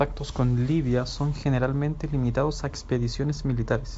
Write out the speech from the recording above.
contactos con Libia son generalmente limitados a expediciones militares.